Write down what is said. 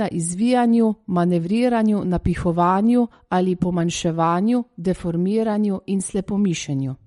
na izvijanju, manevriranju, napihovanju ali pomanjševanju, deformiranju in slepomišenju.